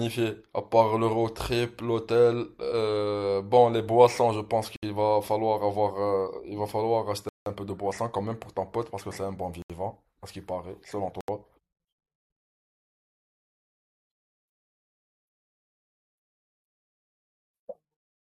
planifier? À part le road trip, l'hôtel, euh, bon, les boissons, je pense qu'il va falloir avoir, euh, il va falloir acheter un peu de boissons quand même pour ton pote parce que c'est un bon vivant, à ce qui paraît, selon toi.